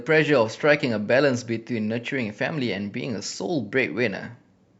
pressure of striking a balance between nurturing a family and being a sole breadwinner